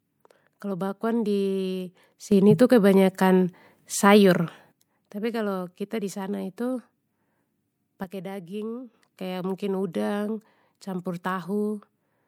kalo bakwan disini tu kebanyakan sayur tapi kalo kita disana itu pake daging kaya mungkin udang campur tahu.